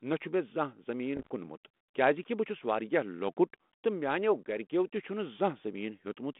نہ چھُ مےٚ زانٛہہ زٔمیٖن کُنمت کیازِ کہِ بہٕ چھَس واریاہ لۄکٕٹ تہٕ میاٛنٮ۪و گرِکٮ۪و تہِ چھُنہٕ زانٛہہ زٔمیٖن ہیوٚتمت